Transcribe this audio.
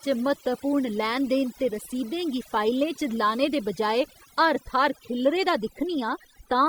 च म्हत्तवपूर्ण लैन देन ते रसीदें गी फाइलें च लाने दे बजाए हर थाह्‌र खिल्लरे दा दिक्खनी आं तां